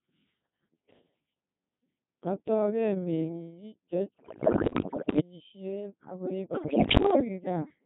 Katoke mengik chechan koalisie akoib amitwokik kaa